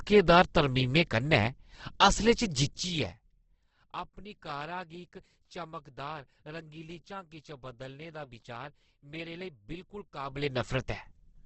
ठसकेदार तरमीमें कन्नै असलै च जिच्ची ऐ। अपनी कारा गी इक चमकदार, रंगली झांकी च बदलने दा बिचार मेरे लेई बिलकुल काबले नफरत ऐ।